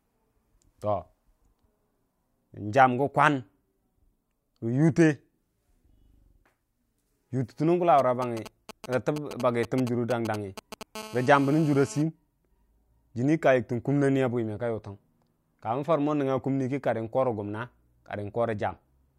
jam gən kwan rə yutəttə nən gula wura bangngi rə yi baggi tən jurə dang danngi rə jambə nən jura siyəm jənni ka yiktən kumni a nəya bwi me ka yutən karən korə jam